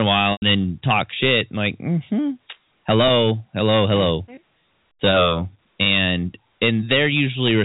a while and then talk shit I'm like mm-hmm. hello hello hello so and and they're usually